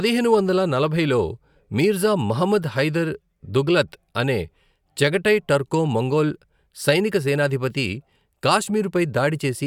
పదిహేను వందల నలభైలో మీర్జా ముహమ్మద్ హైదర్ దుగ్లత్ అనే చగటై టర్కో మంగోల్ సైనిక సేనాధిపతి కాశ్మీరుపై దాడి చేసి